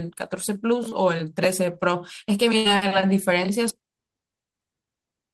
14 Plus o el 13 Pro. Es que mira, las diferencias